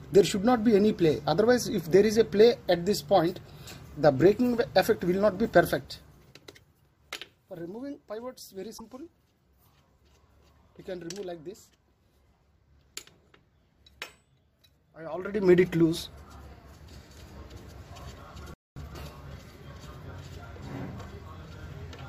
there should not be any play otherwise if there is a play at this point the braking effect will not be perfect for removing pivots very simple you can remove like this I already made it loose